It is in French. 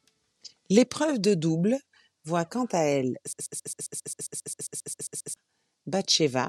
L'épreuve de double voit quant à elle Batcheva